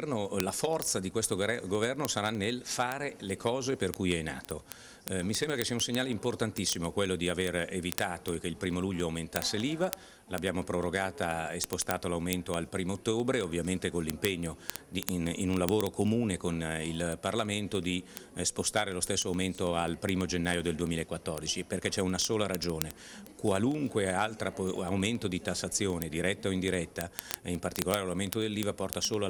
governo, la forza di questo governo sarà nel fare le cose per cui è nato. Eh, mi sembra che sia un segnale importantissimo quello di aver evitato che il primo luglio aumentasse l'IVA, l'abbiamo prorogata e spostato l'aumento al primo ottobre, ovviamente con l'impegno in, in, un lavoro comune con eh, il Parlamento di eh, spostare lo stesso aumento al primo gennaio del 2014, perché c'è una sola ragione, qualunque altro aumento di tassazione diretta o indiretta, in particolare l'aumento del l'IVA porta solo